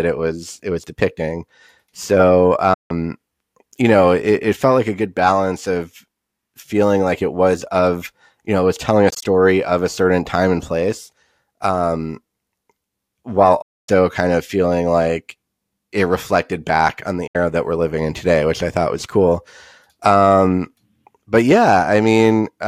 it was it was depicting. So um, you know, it, it felt like a good balance of feeling like it was of you know it was telling a story of a certain time and place, um, while also kind of feeling like it reflected back on the era that we're living in today, which I thought was cool. Um, but yeah, I mean,